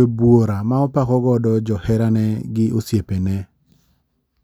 buora ma opako godo jo herane gi osiepene.